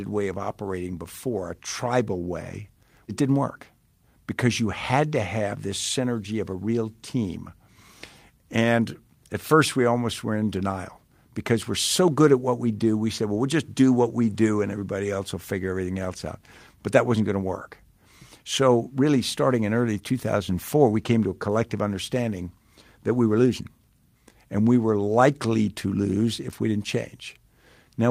way of operating before, a tribal way, it didn't work because you had to have this synergy of a real team. And at first, we almost were in denial because we're so good at what we do. We said, well, we'll just do what we do and everybody else will figure everything else out. But that wasn't going to work. So, really, starting in early 2004, we came to a collective understanding that we were losing and we were likely to lose if we didn't change. Now